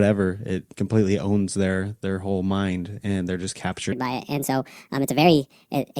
whatever, it completely owns their their whole mind, and they're just captured by it. And so, um, it's a very it, it